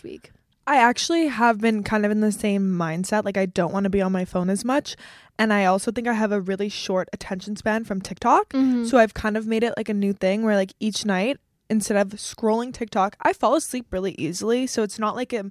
week. I actually have been kind of in the same mindset. Like I don't want to be on my phone as much, and I also think I have a really short attention span from TikTok. Mm-hmm. So I've kind of made it like a new thing where like each night instead of scrolling TikTok, I fall asleep really easily. So it's not like I'm,